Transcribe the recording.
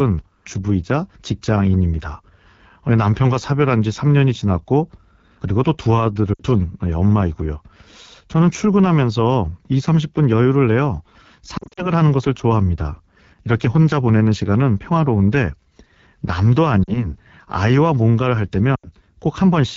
주부이자 직장인입니다 어, 남편과 사별한 지 3년이 지났고 그리고 또 두 아들을 둔 어, 예, 엄마이고요 저는 출근하면서 2, 30분 여유를 내어 산책을 하는 것을 좋아합니다. 이렇게 혼자 보내는 시간은 평화로운데 남도 아닌 아이와 뭔가를 할 때면 꼭 한 번씩